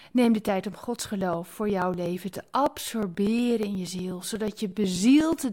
Neem de tijd om Gods geloof voor jouw leven te absorberen in je ziel, zodat je bezield de